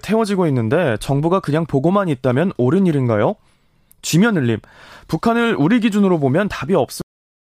태워지고 있는데 정부가 그냥 보고만 있다면 옳은 일인가요? 쥐면을님, 북한을 우리 기준으로 보면 답이 없습니다